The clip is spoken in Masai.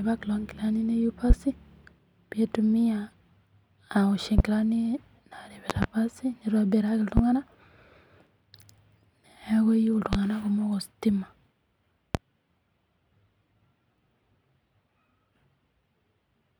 loonkilani neyeu pasi, peeitumia aoshie inkilani naaripita pasi nitobiraki iltung'ana neeku eyeu iltung'anak kumokm ositima.